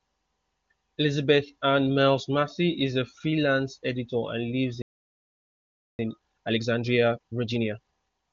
Elizabeth Anne Miles-Masci is a free lance editor and lives in Alexandria, Virginia.